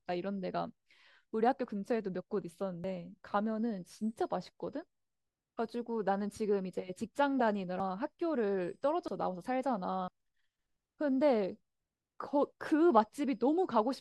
이런 데가 우리 학교 근처에도 몇 곳 있었는데, 가면은 진짜 맛있거든? 가지고 나는 지금 이제 직장 다니느라 학교를 떨어져서 나와서 살잖아. 근데 거, 그 맛집이 너무 가고